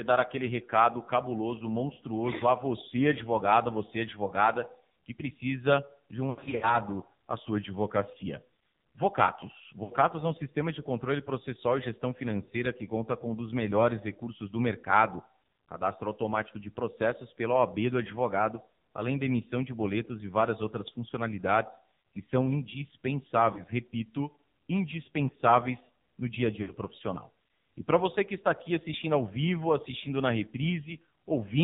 dar aquele recado cabuloso, monstruoso a você, advogado, a você, advogada, que precisa de um aliado à sua advocacia. Vocatos. Vocatos é um sistema de controle processual e gestão financeira que conta com um dos melhores recursos do mercado, cadastro automático de processos pela OAB do advogado, além da emissão de boletos e várias outras funcionalidades que são indispensáveis, repito, indispensáveis no dia a dia profissional. E para você que está aqui assistindo ao vivo, assistindo na reprise, ouvindo